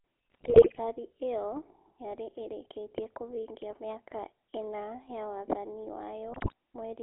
Thirikari ĩyo yarĩ ĩrĩkĩtie kũhingia mĩaka ĩna ya wathani wayo mweri-inĩ